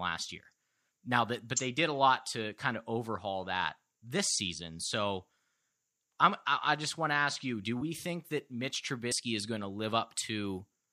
last year. Now that, but they did a lot to kind of overhaul that this season. So I'm, I just want to ask you do we think that Mitch Trubisky is going to live up to